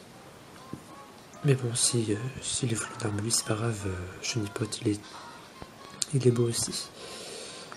Mais bon, si, euh, si les flots c'est pas grave, euh, il est, beau aussi.